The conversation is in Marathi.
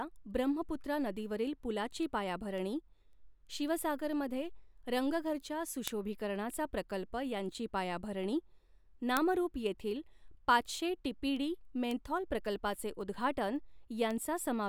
ब्रह्मपुत्रा नदीवरील पुलाची पायाभरणी, शिवसागरमध्ये रंगघरच्या सुशोभीकरणाचा प्रकल्प यांची पायाभरणी, नामरुप येथील पाचशे टीपीडी मेन्थॉल प्रकल्पाचे उद्घाटन यांचा समावेश